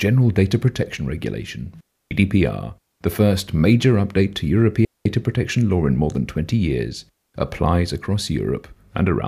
General Data Protection Regulation, GDPR, the first major update to European data protection law in more than 20 years, applies across Europe and around